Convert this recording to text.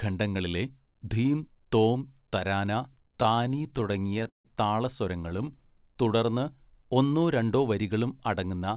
ഖണ്ഡങ്ങളിലെ ധീം, തോം, തരാന, താനി തുടങ്ങിയ താള സ്വരങ്ങളും തുടർന്ന് ഒന്നോ രണ്ടോ വരികളും അടങ്ങുന്ന